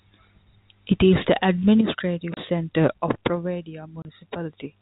It is the administrative centre of Provadia Municipality.